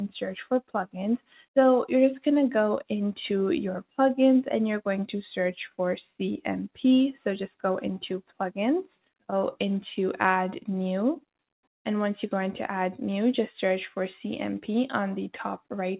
search for plugins. So you're just going to go into your plugins and you're going to search for CMP. So just go into plugins, go into add new. And once you go into add new, just search for CMP on the top right